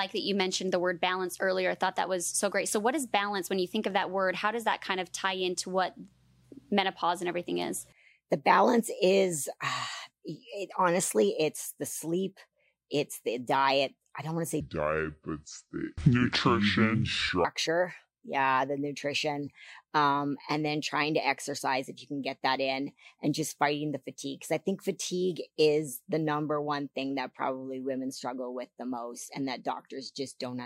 like that you mentioned the word balance earlier. I thought that was so great. So what is balance when you think of that word? How does that kind of tie into what menopause and everything is? The balance is uh, it, honestly it's the sleep, it's the diet. I don't want to say diet, but it's the nutrition structure yeah, the nutrition, um, and then trying to exercise if you can get that in and just fighting the fatigue. Cause I think fatigue is the number one thing that probably women struggle with the most and that doctors just don't